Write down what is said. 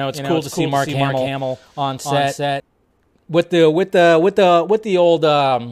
you know, it's cool to see Mark Hamill on set with the with the with the with the old um,